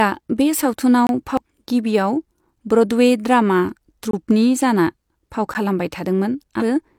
बे सावथुनआव फाव गिबिआव ब्र'डवे ड्रामा ट्रूपनि जाना फाव खालामबाय थादोंमोन आरो